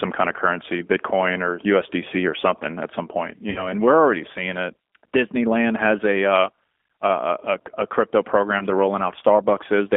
some kind of currency, Bitcoin or USDC or something at some point, you and we're already seeing it. Disneyland has a, uh, a, a, a, crypto program they're rolling out. Starbucks is they